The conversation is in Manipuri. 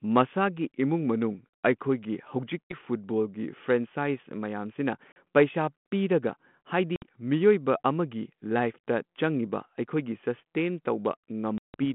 ꯃꯁꯥꯒꯤ ꯏꯃꯨꯡ ꯃꯅꯨꯡ ꯑꯩꯈꯣꯏꯒꯤ ꯍꯧꯖꯤꯛꯀꯤ ꯐꯨꯠꯕꯣꯜꯒꯤ ꯐ꯭ꯔꯦꯟꯁꯥꯢꯖ ꯃꯌꯥꯝꯁꯤꯅ ꯄꯩꯁꯥ ꯄꯤꯔꯒ ꯍꯥꯏꯗꯤ ꯃꯤꯑꯣꯏꯕ ꯑꯝꯒꯤ ꯂꯥꯏꯐꯇ ꯆꯪꯉꯤꯕ ꯑꯩꯈꯣꯏꯒꯤ ꯁꯁꯇꯦꯟ ꯇꯧꯕ ꯉꯝꯕ